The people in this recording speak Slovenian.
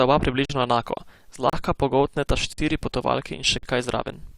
oba približno enako, zlahka pogoltneta štiri potovalke in še kaj zraven.